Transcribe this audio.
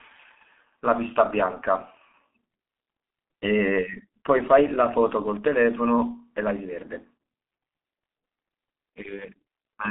l'ha vista bianca. E poi fai la foto col telefono e la vedi verde. E-